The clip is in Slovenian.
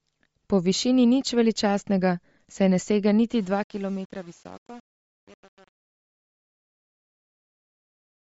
Po višini nič veličastnega, saj ne sega niti dva kilometra visoko, je pa zaradi ljudskega izročila imeniten in znamenit.